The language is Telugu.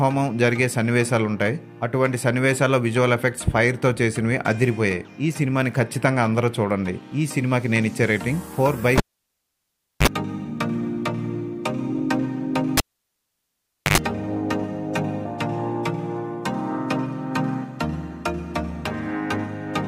హోమం జరిగే సన్నివేశాలు ఉంటాయి అటువంటి సన్నివేశాల్లో విజువల్ ఎఫెక్ట్స్ ఫైర్తో చేసినవి అదిరిపోయాయి ఈ సినిమాని ఖచ్చితంగా అందరూ చూడండి ఈ సినిమాకి నేను ఇచ్చే రేటింగ్ ఫోర్ బై